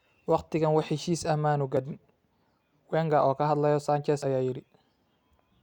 “Wakhtigan wax heshiis ah maanu gaadhin,” Wenger oo ka hadlaya Sanchez ayaa yidhi.